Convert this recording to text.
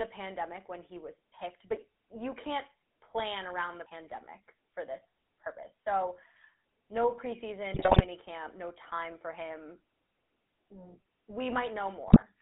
the pandemic when he was picked, but you can't plan around the pandemic for this purpose. So no preseason, no mini camp, no time for him. We might know more.